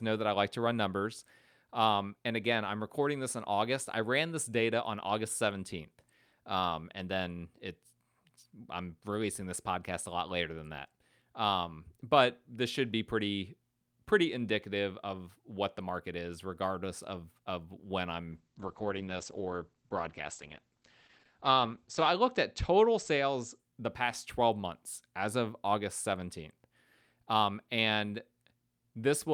know that I like to run numbers. Um, and again, I'm recording this in August. I ran this data on August 17th, um, and then it's I'm releasing this podcast a lot later than that. Um, but this should be pretty pretty indicative of what the market is, regardless of of when I'm recording this or broadcasting it. Um, so I looked at total sales the past 12 months as of August 17th, um, and this